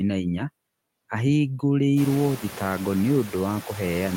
na inya: Ahingurĩirwo thitangĩrũo nĩ ũndũ wa kũheana